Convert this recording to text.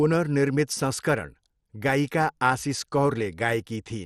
पुनर्निर्मित संस्करण गायिका आसिस कौरले गाएकी थिइन्।